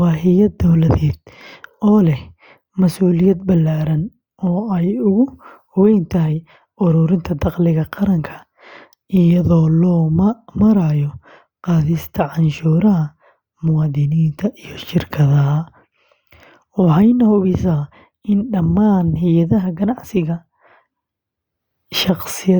waa hay’ad dowladeed oo leh masuuliyad ballaaran oo ay ugu weyn tahay ururinta dakhliga qaranka iyada oo loo marayo qaadista canshuuraha muwaadiniinta iyo shirkadaha, waxayna hubisaa in dhammaan hay’adaha ganacsiga, shaqsiyaadka,